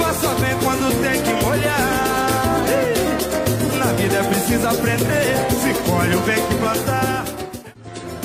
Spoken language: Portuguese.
só vem quando tem que molhar Na vida é preciso aprender Se colhe o bem que plantar